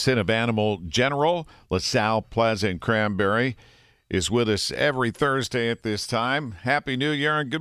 of Animal General, LaSalle Plaza and Cranberry, is with us every Thursday at this time. Happy New Year and good